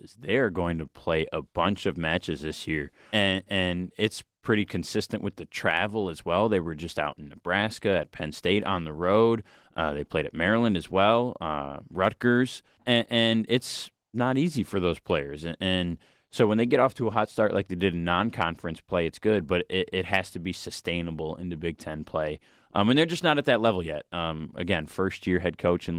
is. They are going to play a bunch of matches this year, and and it's pretty consistent with the travel as well. They were just out in Nebraska, at Penn State on the road. Uh, they played at Maryland as well, uh, Rutgers, and, and, it's not easy for those players. And, and so when they get off to a hot start like they did in non-conference play, it's good, but it, it has to be sustainable in the Big Ten play. Um, and they're just not at that level yet. Um, again, first-year head coach and